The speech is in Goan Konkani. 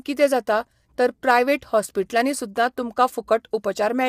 कितें जाता तर प्रायवेट हॉस्पिट्लांनी सुद्दां तुमकां फुकट उपचार